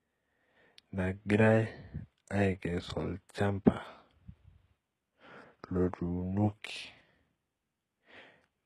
nagirai aikes olchamba otuunoki